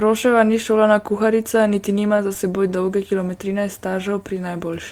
Roševa ni šolana kuharica, niti nima za seboj dolge kilometrine stažev pri najboljših.